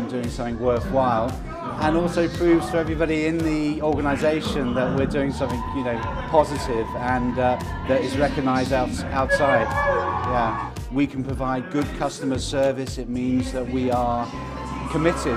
doing something worthwhile and also proves to everybody in the organisation that we're doing something, you know, positive and uh, that is recognised out, outside. Yeah. We can provide good customer service. It means that we are committed